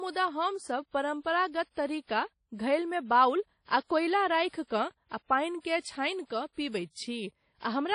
मुदा हमसब परम्परागत तरीका, घैलमे बालू आ कोयला राखि कऽ आ पानिकेँ छानि कऽ पिबैत छी आ